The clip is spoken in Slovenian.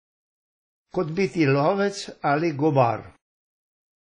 Kot biti lovec ali gobar.